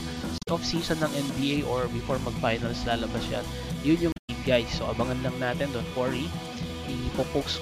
playoff season ng NBA or before mag-finals, lalabas yan. Yun guys. So, abangan lang natin doon. Corey, ipopost